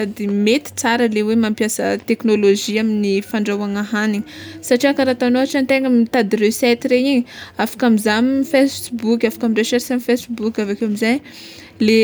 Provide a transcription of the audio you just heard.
sady mety tsara le hoe mampiasa teknôlojia amin'ny fandrahoana hagniny, satria kara ataonao ohatra antegna mitady recetty regny igny afaka mizaha amy facebook afaka mirecherche amy facebook aveke amizay le